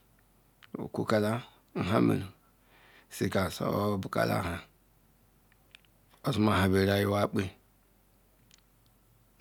okave kola nha hery elka so ba kula la ozima nha boarerz ay kpe